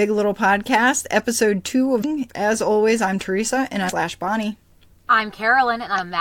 Big Little Podcast, episode two of Undoing. As always, I'm Teresa, and slash Bonnie. I'm Carolyn, and a